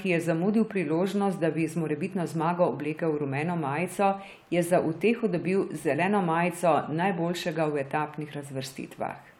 ki je zamudil priložnost, da bi z morebitno zmago oblekel rumeno majico, je za uteho dobil zeleno majico najboljšega v etapnih razvrstitvah.